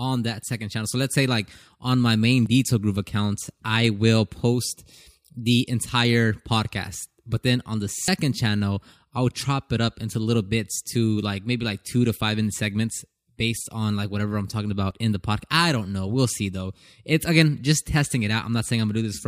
on that second channel. So let's say like on my main Detail Groove account, I will post the entire podcast. But then on the second channel, I'll chop it up into little bits to like maybe like two to five minute segments based on like whatever I'm talking about in the podcast. I don't know. We'll see though. It's again just testing it out. I'm not saying I'm gonna do this for